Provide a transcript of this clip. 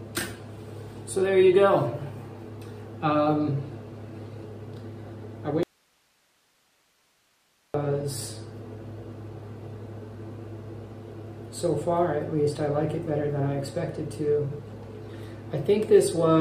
So there you go. Um, I wish because so far at least, I like it better than I expected to. I think this